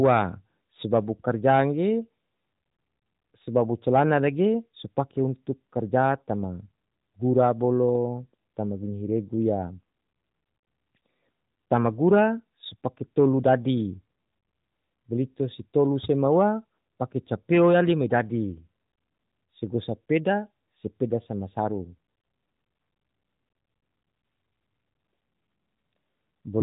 ua sebab bu karjaang ge sebabu celana nage so pake untuk karja tama gura bolo tama gunyi regu iya tama gura su pake tolu dadi blito si tolu sema ua pake capeo yali me dadi segosa peda sepeda sama sarung